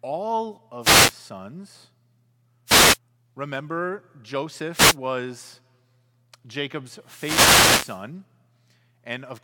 all of his sons. Remember, Joseph was Jacob's favorite son. And of